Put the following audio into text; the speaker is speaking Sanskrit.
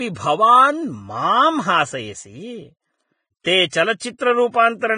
भवान् मां हासयसि? ते चलच्चित्ररूपान्तरणे